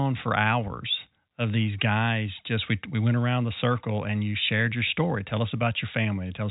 on for hours of these guys just we, we went around the circle and you shared your story tell us about your family tell